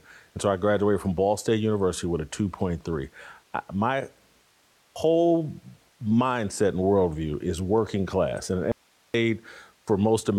and so I graduated from Ball State University with a 2.3. I, my whole mindset and worldview is working class, and and made for most